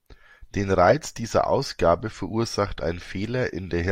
Den Reiz dieser Ausgabe verursacht ein Fehler in der